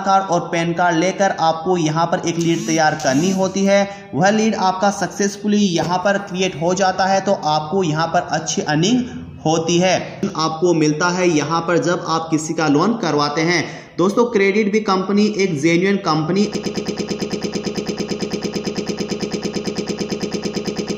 card और PAN card लेकर आपको यहाँ पर एक लीड तैयार करनी होती है वह लीड आपका सक्सेसफुली यहाँ पर क्रिएट हो जाता है तो आपको यहाँ पर अच्छी अर्निंग होती है आपको मिलता है यहाँ पर जब आप किसी का लोन करवाते हैं दोस्तों क्रेडिट भी कंपनी एक जेन्यून कंपनी